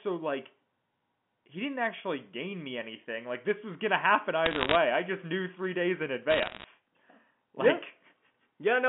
like he didn't actually gain me anything. Like this was gonna happen either way. I just knew three days in advance. Like, yeah, yeah no,